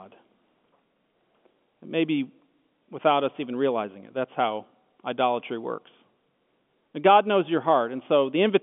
Maybe without us even realizing it. That's how idolatry works. God knows your heart, and so the